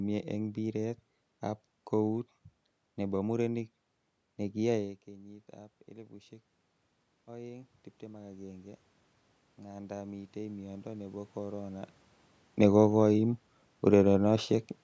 komnye eng mbiret ab kout nebo murenik nekiae kenyit ab 2021, ngandaa mitei miondo nebo corona nekokoim ureronoshek